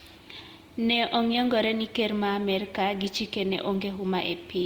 Ne ong`iengore ni ker ma Amerka gi chikene onge huma e piny.